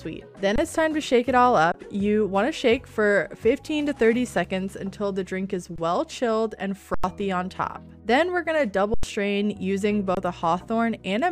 sweet. Then it's time to shake it all up you want to shake for 15 to 30 seconds until the drink is well chilled and frothy on top. Then we're gonna double strain using both a Hawthorne and a